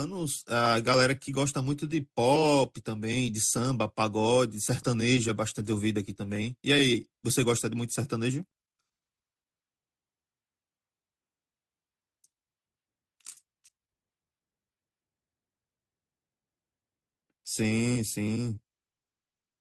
ano, a galera que gosta muito de pop também, de samba, pagode, sertanejo é bastante ouvido aqui também. E aí, você gosta de muito sertanejo? Sim, sim,